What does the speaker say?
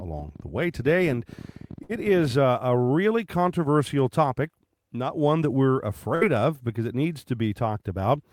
along the way today, and it is a, uh, a really controversial topic not one that we're afraid of because it needs to be talked about.